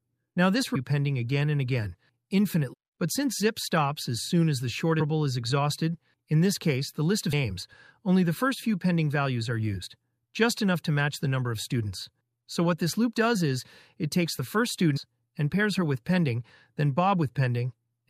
Now this pending again and again, infinitely But since zip stops as soon as the shortest iterable is exhausted, in this case, the list of names, only the first few pending values are used, just enough to match the number of students. So what this loop does is, it takes the first student, and pairs her with pending, then Bob with pending,